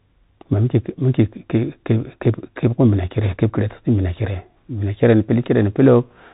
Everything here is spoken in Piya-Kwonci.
ma mikye mikye kueɛp-kheep kumina khirei khɛɛp khirati kumina khirai minakurei ni philli kherei ni puilli